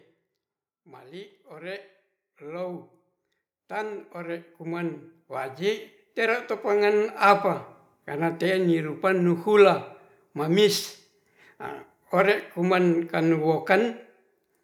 mali ore lou tan ore kuman waji tera topangan apa karna tenirupan nuhula mamis a' ore kuman kanwokan